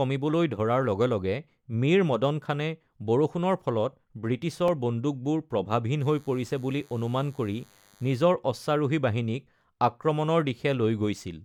কমিবলৈ ধৰাৰ লগে লগে মীৰ মদন খানে বৰষুণৰ ফলত ব্ৰিটিছৰ বন্দুকবোৰ প্ৰভাৱহীন হৈ পৰিছে বুলি অনুমান কৰি নিজৰ অশ্বাৰোহী বাহিনীক আক্ৰমণৰ দিশে লৈ গৈছিল।